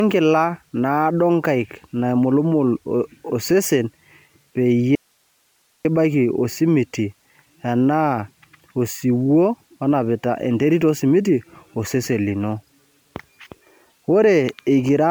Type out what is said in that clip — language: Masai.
enkila naimulmul osesen peyie mekibaiki osimiti anaa osiwuo onapita enterit osimiti asesen lino. Ore ingira